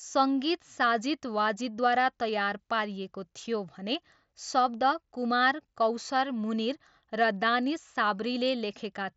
सङ्गीत साजिद वाजिदद्वारा तयार पारिएको थियो भने शब्द कुमार, कौसर मुनिर र दानिस साबरीले लेखेका